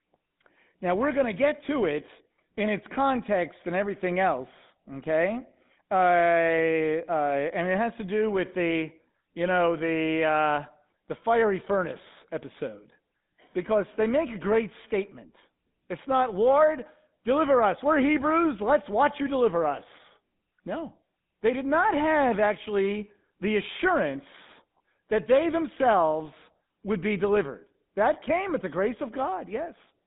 Now we're going to get to it in its context and everything else. Okay? Uh, uh, and it has to do with the, you know, the, uh, the fiery furnace episode. Because they make a great statement. It's not, Lord, deliver us. We're Hebrews. Let's watch you deliver us. No. They did not have actually the assurance that they themselves would be delivered. That came at the grace of God, yes.